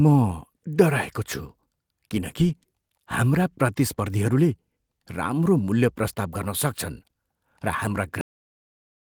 म डराएको छु किन कि हाम्रा प्रतिस्पर्धीहरूले राम्रो मूल्य प्रस्ताव गर्न सक्छन् र हाम्रा